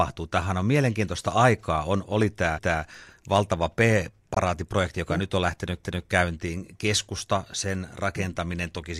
tapahtuu. Tähän on mielenkiintoista aikaa. On, oli tämä valtava P, paraatiprojekti, joka nyt on lähtenyt käyntiin. Keskusta, sen rakentaminen, toki